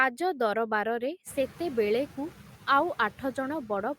ରାଜଦରବାରରେ, ସେତେବେଳେକୁ ଆଉ ଆଠଜଣ ବଡ଼